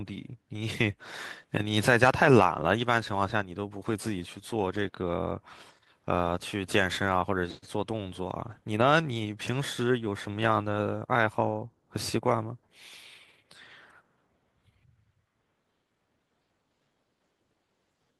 力，你 你在家太懒了，一般情况下你都不会自己去做这个呃去健身啊或者做动作啊。你呢？你平时有什么样的爱好和习惯吗？